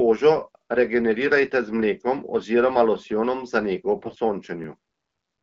Kožo regenerirajte z mlekom oziroma losjonom za nego po sončenju.